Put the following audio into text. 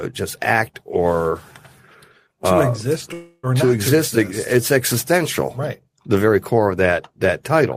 just act or uh, to exist or to exist, to exist. It's existential, right? The very core of that that title.